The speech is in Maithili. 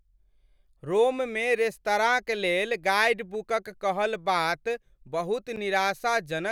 रोममे रेस्तराँक लेल गाइडबुकक कहल बात बहुत निराशाजनक